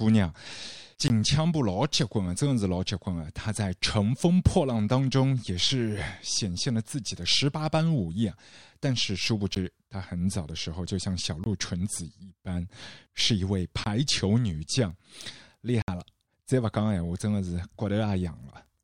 姑娘，金枪不老，结棍啊，真的是老结棍啊！她在乘风破浪当中，也是显现了自己的十八般武艺啊。但是殊不知，她很早的时候就像小鹿纯子一般，是一位排球女将，厉害了！再不讲哎，我真的是骨头啊痒了，